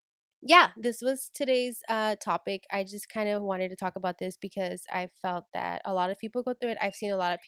yeah, this was today's uh, topic. I just kind of wanted to talk about this because I felt that a lot of people go through it. I've seen a lot of